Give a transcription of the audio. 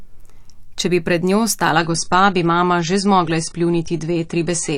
Če bi pred njo stala gospa, bi mama že zmogla izpljuniti dve, tri besede.